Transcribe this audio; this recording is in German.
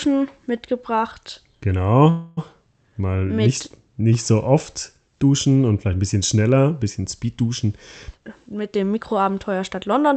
Duschen mitgebracht. Genau. Mal mit nicht, nicht so oft duschen und vielleicht ein bisschen schneller, ein bisschen Speed duschen. Mit dem Mikroabenteuer statt London